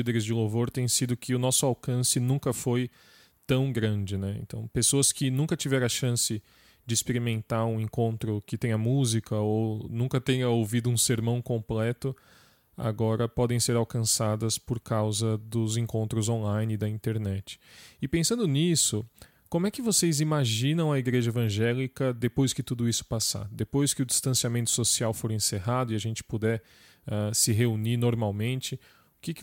líderes de louvor tem sido que o nosso alcance nunca foi tão grande, né? Então, pessoas que nunca tiveram a chance de experimentar um encontro que tenha música ou nunca tenha ouvido um sermão completo, agora podem ser alcançadas por causa dos encontros online e da internet. E pensando nisso, como é que vocês imaginam a igreja evangélica depois que tudo isso passar? Depois que o distanciamento social for encerrado e a gente puder uh, se reunir normalmente, o que, que